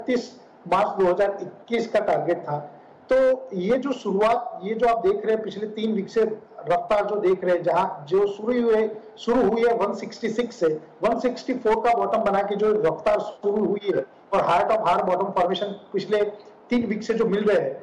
31 मार्च 2021 का टारगेट था तो ये जो शुरुआत ये जो आप देख रहे हैं पिछले तीन वीक से रफ्तार जो देख रहे हैं जहां जो शुरू हुए शुरू हुई है 166 से 164 का बॉटम बना के जो रफ्तार शुरू हुई है और heart of heart bottom formation पिछले तीन वीक से जो मिल रहे